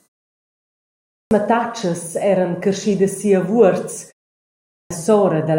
mattatschas eran carschidas si a Vuorz sora dalla